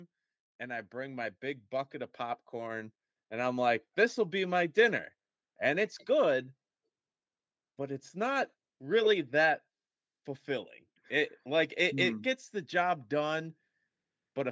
and I bring my big bucket of popcorn and I'm like, this will be my dinner. And it's good, but it's not really that fulfilling. It like it, mm. it hmm. gets the job done, but a